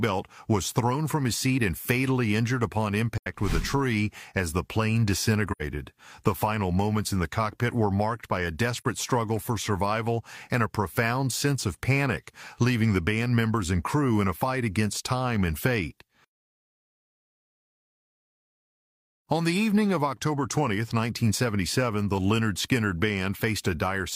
was thrown from his seat and fatally injured upon impact with a tree as the plane disintegrated. The final moments in the cockpit were marked by a desperate struggle for survival and a profound sense of panic, leaving the band members and crew in a fight against time and fate. On the evening of October 20th, 1977, the Lynyrd Skynyrd Band faced a dire